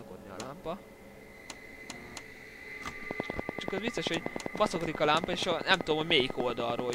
baszakodni a lámpa. Csak az vicces, hogy baszakodik a lámpa, és a, nem tudom, hogy melyik oldalról